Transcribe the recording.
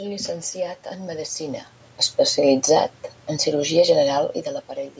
llicenciat en medicina, especialitzat en cirurgia general i de l'aparell